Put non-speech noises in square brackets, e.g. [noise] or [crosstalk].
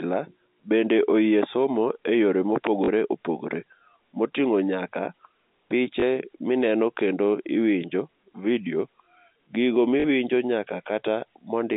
bende oyie somo eyore mopogre opogre moting'o nyaka piche minenokendo iwinjo [video] gigo miwinjo nyaka kata mondiki